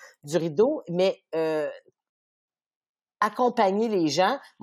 du rideau, mais euh, accompagner les gens.